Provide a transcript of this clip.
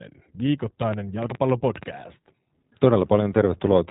Viikoittainen jalkapallopodcast. Todella paljon tervetuloa. Tämä